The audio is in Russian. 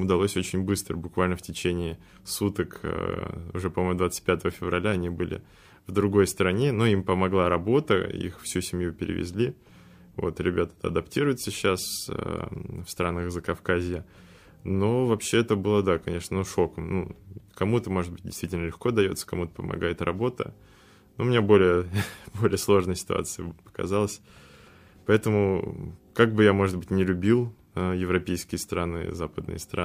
удалось очень быстро, буквально в течение суток, э, уже, по-моему, 25 февраля они были в другой стране, но им помогла работа, их всю семью перевезли. Вот, ребята адаптируются сейчас э, в странах Закавказья. Но вообще это было, да, конечно, ну, шоком. Ну, кому-то, может быть, действительно легко дается, кому-то помогает работа. Но у меня более, более сложная ситуация показалась. Поэтому, как бы я, может быть, не любил э, европейские страны, западные страны,